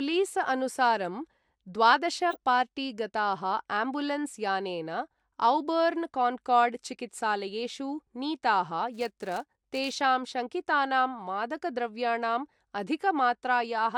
police अनुसारं, द्वादश party गताः एम्बुलेन्स यानेन औबर्न् कॉन्कॉर्ड चिकित्सालयेषु नीताः यत्र तेषां शङ्कितानां मादक द्रव्याणां अधिक मात्रायाः